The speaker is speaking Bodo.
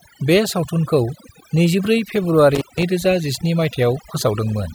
बे सावथुनखौ 24 फेब्रुआरि 2017 मायथाइयाव फोसावदों मोन।